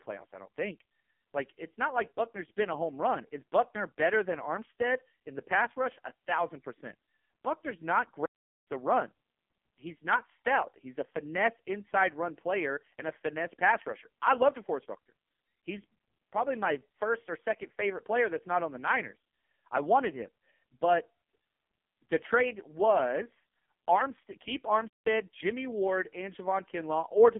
playoffs, I don't think. Like, it's not like Buckner's been a home run. Is Buckner better than Armstead in the pass rush? A thousand percent. Buckner's not great the run he's not stout. He's a finesse inside run player and a finesse pass rusher. I love DeForest Buckner. He's probably my first or second favorite player that's not on the Niners. I wanted him, but the trade was Armstead, keep Armstead, Jimmy Ward, and Javon Kinlaw, or